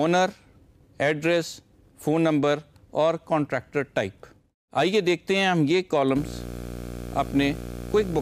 owner address phone number और contractor type आइए देखते हैं हम ये कॉलम्स अपने क्विक